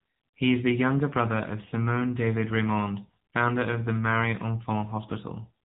He is the younger brother of Simone David-Raymond founder of the Marie-Enfant Hospital.